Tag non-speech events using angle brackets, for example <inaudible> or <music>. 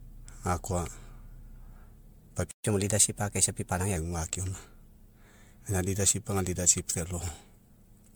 gakoa papiau emiu <unintelligible> akeisa, pipalagai aumu akeoma. Gaina <unintelligible> velo.